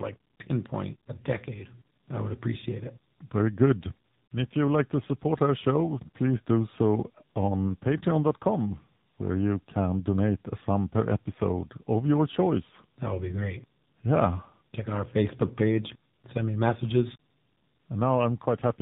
like pinpoint a decade. I would appreciate it. Very good. And if you would like to support our show, please do so on patreon.com where you can donate a sum per episode of your choice. That would be great. Yeah. Check out our Facebook page, send me messages. And now I'm quite happy